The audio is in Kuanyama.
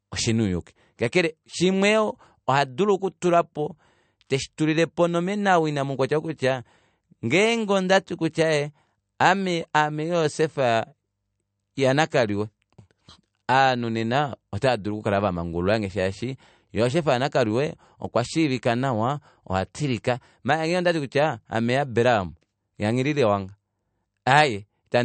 oshina ouyuuki kakele shimwe yoo ohadulu okutulapo teshi tulilepo onomena wina moukwatya oo wokutya kutya ngeenge ondati kutya aaye ame aame joseph ya nakaliwa aanhu nena otaadulu okukala vamangululangge shaashi joeseph ya nakaliwa okwa shiivika nawa ohatilika maala ngeenge ondati kutya aame abraham ya nghililewanga, aaye ita